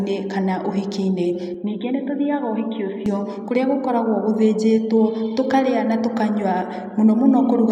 kana ũhikinĩ, nĩngĩ nĩ tũthiaga ũhiki ũcio kũrĩa gũkoragwo gũthĩnjĩtwo tũkarĩa natũkunywa. Muno muno kũrugagwo